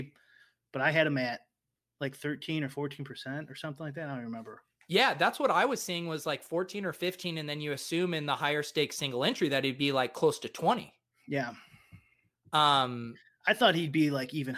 but I had him at like thirteen or fourteen percent or something like that. I don't remember. Yeah, that's what I was seeing was like fourteen or fifteen, and then you assume in the higher stakes single entry that he'd be like close to twenty. Yeah. Um, I thought he'd be like even